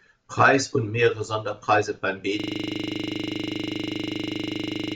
Preis und mehrere Sonderpreise beim